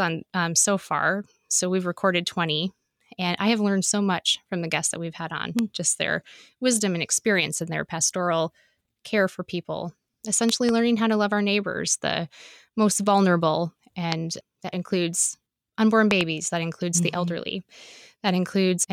on um, so far. So we've recorded 20, and I have learned so much from the guests that we've had on, hmm just their wisdom and experience and their pastoral care for people, essentially learning how to love our neighbors, the most vulnerable. And that includes unborn babies, that includes mm-hmm. the elderly, that includes